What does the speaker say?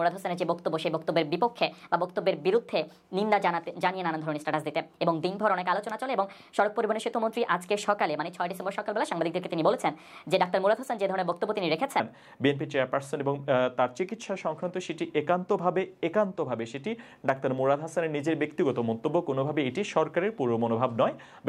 মোরাদ হোসেনের যে বক্তব্য সেই বক্তব্যের বিপক্ষে বা বক্তব্যের বিরুদ্ধে নিন্দা জানাতে জানিয়ে নানান ধরনের স্ট্যাটাস দিতে এবং দিন দিনভর অনেক আলোচনা চলে এবং সড়ক পরিবহনের সেতুমন্ত্রী আজকে সকালে মানে ছয় ডিসেম্বর সকালবেলা সাংবাদিকদেরকে তিনি বলেছেন যে ডাক্তার মুরাদ হোসেন যে ধরনের বক্তব্য তিনি রেখেছেন বিএনপি চেয়ারপারসন এবং তার চিকিৎসা সংক্রান্ত সেটি একান্তভাবে একান্তভাবে সেটি ডাক্তার মুরাদ হাসানের নিজের ব্যক্তিগত মন্তব্য কোনোভাবে এটি সরকারের পূর্ব মনোভাব নয় বা